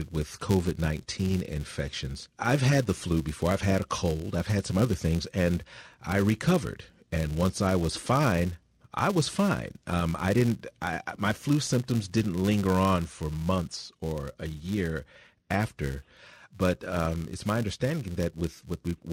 with COVID 19 infections, I've had the flu before, I've had a cold, I've had some other things, and I recovered. And once I was fine, I was fine. Um, I didn't, I, my flu symptoms didn't linger on for months or a year after. But um, it's my understanding that with, with we, what